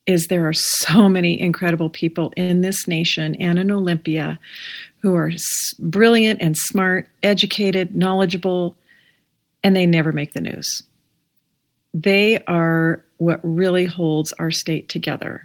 is there are so many incredible people in this nation and in Olympia who are brilliant and smart, educated, knowledgeable, and they never make the news. They are what really holds our state together.